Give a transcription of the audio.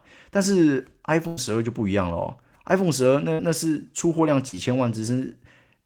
但是 iPhone 十二就不一样喽，iPhone 十二那那是出货量几千万只，甚至